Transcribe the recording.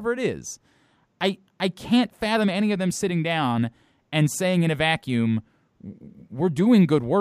it is. I I can't fathom any of them sitting down and saying in a vacuum, we're doing good work